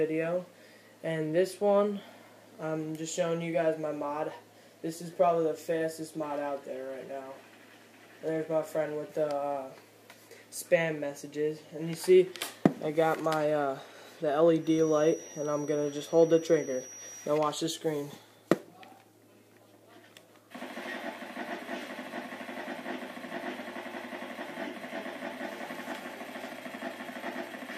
video. And this one, I'm just showing you guys my mod. This is probably the fastest mod out there right now. And there's my friend with the uh, spam messages. And you see, I got my uh, the LED light and I'm going to just hold the trigger. Now watch the screen.